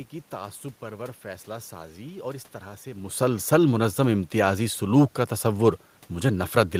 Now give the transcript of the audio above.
کی تعصب پرور فیصلہ سازی اور اس طرح سے مسلسل منظم امتیازی سلوک کا تصور مجھے نفرت